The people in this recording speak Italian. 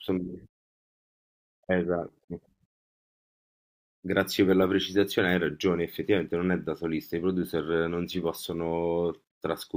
son- esatto. Grazie per la precisazione, hai ragione, effettivamente non è da solista, i producer non si possono